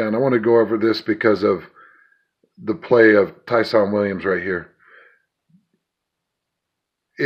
I want to go over this because of the play of Ty'Son Williams right here. It